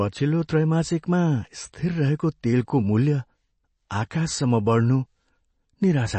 पछिल्लो त्रैमासिकमा स्थिर रहेको तेलको मूल्य आकाशसम्म बढ्नु